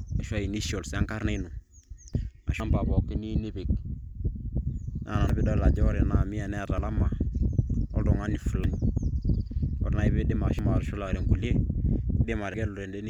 ashua initials enkarna ino ashua inamba pookin niyieu nipik naa ina piidol ajo ore ena kamiya neeta olama oltung'ani fulani ore naaji peidim ashomo atushulare inkulie indim ategelu tende